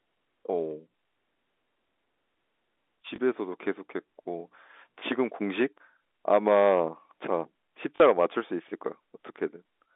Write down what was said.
어. 집에서도 계속했고 지금 공식? 아마 자, 십자가 맞출 수 있을 거야. 어떻게든.